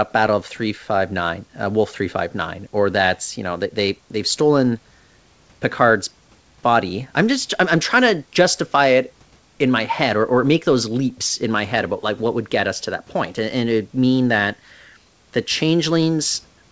up Battle of three five nine, uh, Wolf three five nine, or that's you know they, they they've stolen Picard's body. I'm just I'm, I'm trying to justify it in my head or, or make those leaps in my head about like what would get us to that And, and it would mean that the changelings